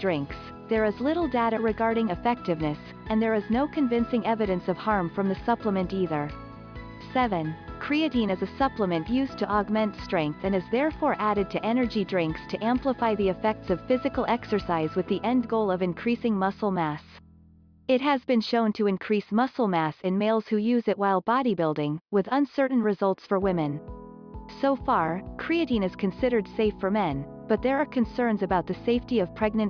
drinks, there is little data regarding effectiveness, and there is no convincing evidence of harm from the supplement either. 7 creatine is a supplement used to augment strength and is therefore added to energy drinks to amplify the effects of physical exercise with the end goal of increasing muscle mass. It has been shown to increase muscle mass in males who use it while bodybuilding, with uncertain results for women. So far, creatine is considered safe for men, but there are concerns about the safety of pregnant